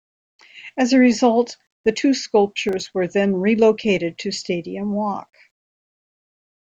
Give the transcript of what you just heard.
As a result, the two sculptures were then relocated to Stadium Walk.